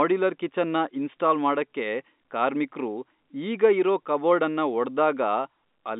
modular ಕಿಚನ್ನ install ಮಾಡಕ್ಕೆ ಕಾರ್ಮಿಕ್ರು ಈಗ ಇರೋ ಕಬೋರ್ಡ್ ಅನ್ನ ಒಡ್ದಾಗ